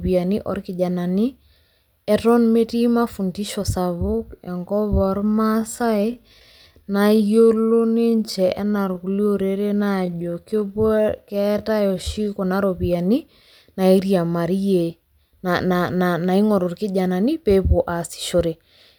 iropiyiani oorkijanani, eton metii mafundisho sapuk enkop oormaasae, nayiolo ninche anaa irkulie ooreren aajo keetae oshi kuna ropiyiani nairiamariyie, na na naing'oru irkijanani pee epuo aasishore,